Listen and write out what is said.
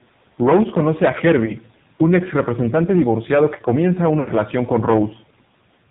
Rose conoce a Herbie, un ex representante divorciado que comienza una relación con Rose.